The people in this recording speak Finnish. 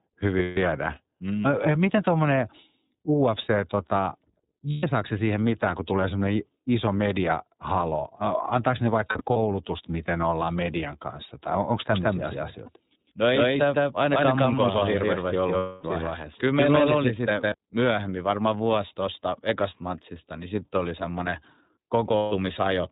hyvin viedä. Mm. No, eh, miten tuommoinen UFC, tota, jeesaako se siihen mitään, kun tulee semmoinen iso mediahalo? Antaako ne vaikka koulutusta, miten ollaan median kanssa? Tai on, onko tämmöisiä asioita? No ei sitä ainakaan mun kohdalla hirveästi ollut vaiheessa. Kyllä meillä oli sitten myöhemmin, varmaan vuosi tuosta ekasta matsista, niin sitten oli semmoinen kokoontumisajot